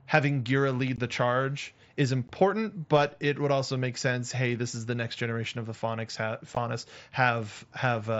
having Ghira lead the charge is important, but it would also make sense. Hey, this is the next generation of the faunus ha- Have have uh,